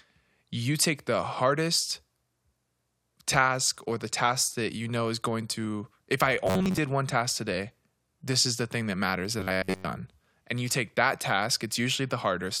you take the hardest task or the task that you know is going to if i only did one task today this is the thing that matters that i get done and you take that task it's usually the hardest